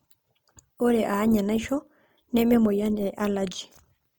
ore any enaisho nemeemoyian e allergy,